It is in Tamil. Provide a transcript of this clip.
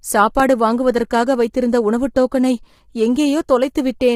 சாப்பாடு வாங்குவதற்காக வைத்திருந்த உணவு டோக்கனை எங்கேயோ தொலைத்துவிட்டேன்